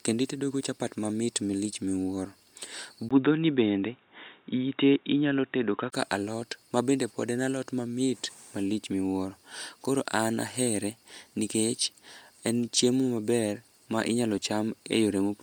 kendo itedogo chapat mamit malich miwuoro. Budhoni bnede, ite inyalo tedo kaka alot, mabende pod en alot mamit malich miwuoro. Koro an ahere nikech en chiemo mamit ma inyalo cham e yore